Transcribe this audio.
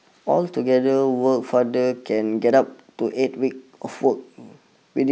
altogether work father can get up to eight weeks off work within